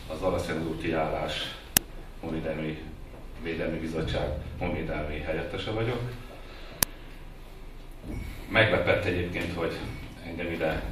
az Alaszend úti állás Honvédelmi Védelmi Bizottság honvédelmi helyettese vagyok. Meglepett egyébként, hogy engem ide